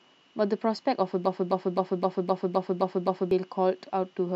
but the prospect of a bigger scale called out to